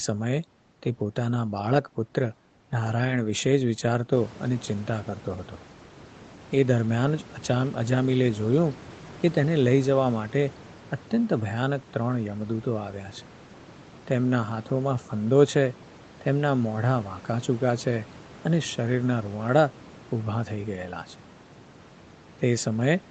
સમયે તે પોતાના બાળક પુત્ર નારાયણ વિશે જ વિચારતો અને ચિંતા કરતો હતો એ દરમિયાન જ અચામ અજામિલે જોયું કે તેને લઈ જવા માટે અત્યંત ભયાનક ત્રણ યમદૂતો આવ્યા છે તેમના હાથોમાં ફંદો છે તેમના મોઢા વાંકા ચૂકા છે અને શરીરના રૂવાડા ઊભા થઈ ગયેલા છે તે સમયે